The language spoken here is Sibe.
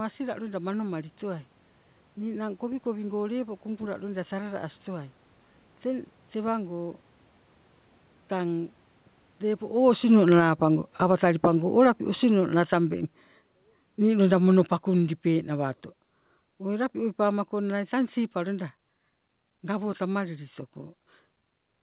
asila loida manomali towai ninang kowikowingo lepo kungula talala astowai, teng tewango tang napo o osino nala awa talipango olapi osinonala tambeng nii loida mono pakundipe nawato tei oi pamakonalai tang siipa loida gawotamalili toko.